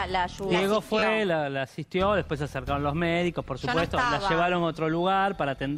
ayudó. Diego fue, la asistió, después se acercó con los médicos, por supuesto, la llevaron a otro lugar para